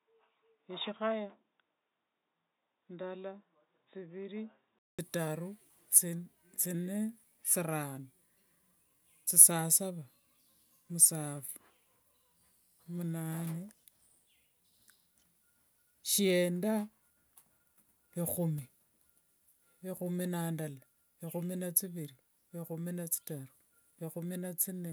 Eshihaya, ndala, tsiviri, tsitaru, tsine, tsirano, tsisasava, tsisafu, munane, shienda, ehumi. Ehumi na ndala, ehumi na tsiviri, ehumi na tsitaru, ehumi na tsine,